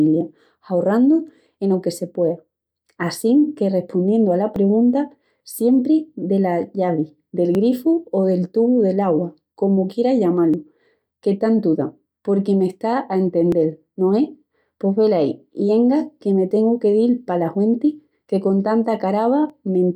familia, ahorrandu eno que se puea. Assin que respondiendu ala pregunta, siempri dela llavi, del grifu o del tubu del'agua comu quiera llamá-lu, que tantu da, porque me estás a entendel, no es? Pos velaí, i enga que me tengu dil pala huenti que con tanta carava m'á